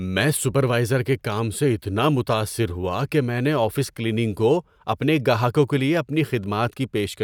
میں سپروائزر کے کام سے اتنا متاثر ہوا کہ میں نے آفس کلیننگ کو اپنے گاہکوں کے لیے اپنی خدمات کی پیشکش